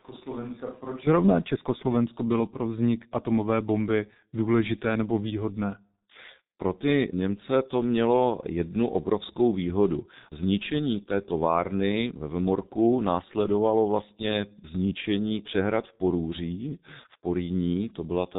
Československa. Proč zrovna Československo bylo pro vznik atomové bomby důležité nebo výhodné? Pro ty Němce to mělo jednu obrovskou výhodu. Zničení té továrny ve Vemorku následovalo vlastně zničení přehrad v Porůří, v Poríní, to byla ta